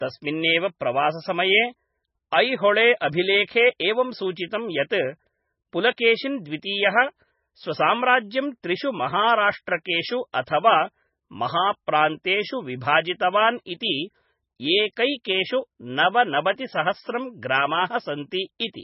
तस्मिन् एव प्रवाससमये ऐहोळेअभिलेखे एवं सूचितम् यत्, पुलकेशिन् द्वितीयः स्वसाम्राज्यं त्रिषु महाराष्ट्रकेषु अथवा महाप्रान्तेषु विभाजितवान् इति एकैकेषु नवनवतिसहस्रं ग्रामाः सन्ति इति।